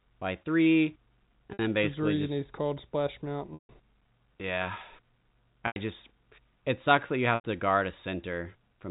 by three. And then basically the reason just, called Splash Mountain. Yeah. just it sucks that you have to guard a center from